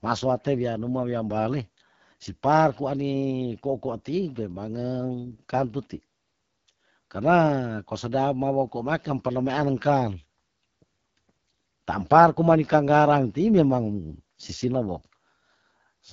maas wate wianu me wiam bale si paar kwa ni ko'ko' ti gerbangeng kaan puti karna kosedap mawo komea kang palemean leng kan taampar kuman ikang garang ti memang sisi newok